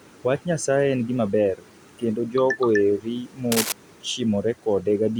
Wach nyasaye en gima ber kendo jogoeri mochimore kode